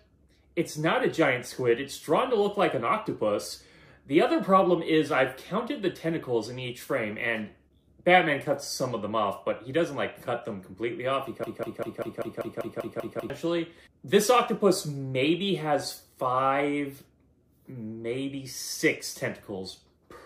it's not a giant squid, it's drawn to look like an octopus. The other problem is I've counted the tentacles in each frame, and Batman cuts some of them off, but he doesn't like cut them completely off, he cuts essentially. This octopus maybe has five, maybe six tentacles